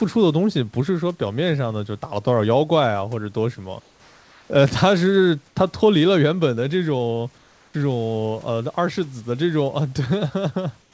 出的东西不是说表面上的就打了多少妖怪啊，或者多什么。呃，他是他脱离了原本的这种这种呃二世子的这种啊，对